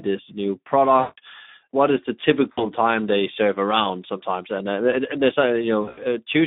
this new product. What is the typical time they serve around sometimes? And, uh, and there's you know uh, choosing